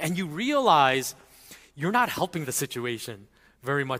And you realize you're not helping the situation very much.